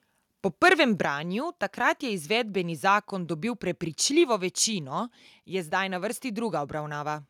Po prvem branju, takrat je izvedbeni zakon dobil prepričljivo večino, je zdaj na vrsti druga obravnava.